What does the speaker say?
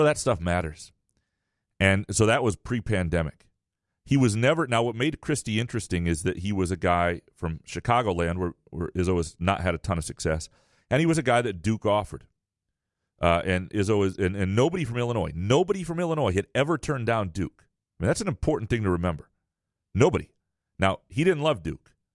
that stuff matters. And so that was pre-pandemic. He was never now. What made Christie interesting is that he was a guy from Chicagoland, where, where Izzo has not had a ton of success, and he was a guy that Duke offered. Uh, and Izzo is, and, and nobody from Illinois, nobody from Illinois had ever turned down Duke. I mean, that's an important thing to remember. Nobody. Now he didn't love Duke,